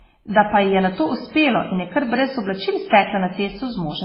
Da pa ji je nato uspelo in je kar brez oblačil stekla na cesto z možem